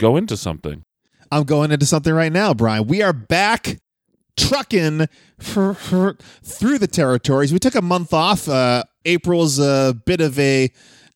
go into something. I'm going into something right now, Brian. We are back trucking for, for, through the territories. We took a month off. Uh, April's a bit of a